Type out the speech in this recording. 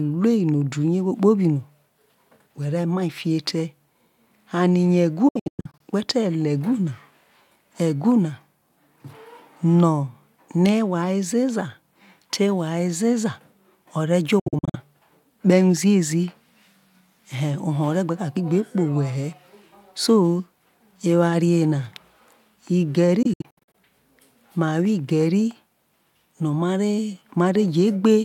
rie̱ no kpobi whe̱ ve ma reho ete̱ a ni yo̱ egu yena who te le egu yena ne ewna ezeza te le egu yena ne ewma ezeza te ewha ezeza ere jo̱ who omai zizi oho̱ o gbe kaki kpeowhe ho so oware ye na igeri ma who igeri no ma re je gho